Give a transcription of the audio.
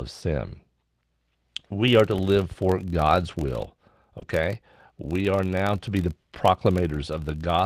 of sin. We are to live for God's will, okay? We are now to be the proclamators of the gospel,